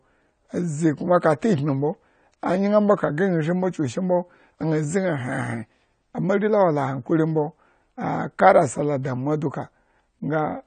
aʒi kuma aka ekpmi mbo, anyang mbo kaga ña shi mbo chuku shi mbo, ana ʒi ña hren-hren, amma ari la wo la hankuri mbo a-akarasa ladam duka nga